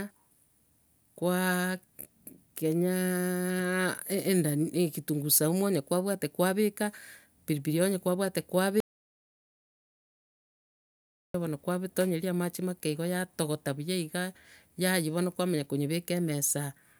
kwaa kenyaaaaa endani- egentunguo saumu onye kwabate kwabeka, pilipili hoho onye kwabate kwabeka, bono, kwabitonyeria amache amake igo, yatogotoka buya iga, yaiyi bono kwamanya konyebeka emesa